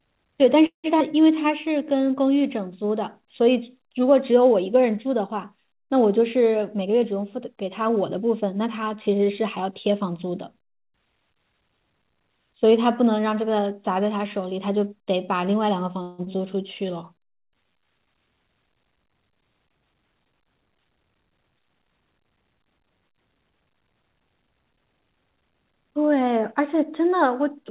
对，但是他因为他是跟公寓整租的，所以如果只有我一个人住的话，那我就是每个月只用付的给他我的部分，那他其实是还要贴房租的。所以他不能让这个砸在他手里，他就得把另外两个房租出去了。对，而且真的，我